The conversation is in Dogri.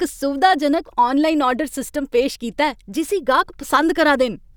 सुविधाजनक आनलाइन आर्डर सिस्टम पेश कीता ऐ जिस्सी गाह्क पसंद करा दे न।